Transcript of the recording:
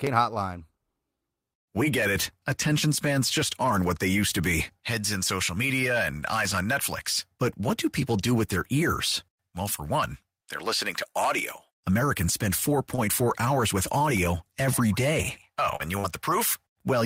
Hotline. We get it. Attention spans just aren't what they used to be heads in social media and eyes on Netflix. But what do people do with their ears? Well, for one, they're listening to audio. Americans spend 4.4 hours with audio every day. Oh, and you want the proof? Well,